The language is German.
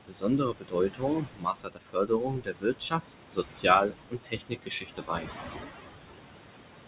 Besondere Bedeutung maß er der Förderung der Wirtschafts-, Sozial- und Technikgeschichte bei.